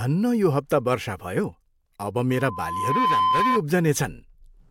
धन्न यो हप्ता वर्षा भयो। अब मेरा बालीहरू राम्ररी उब्जनेछन्।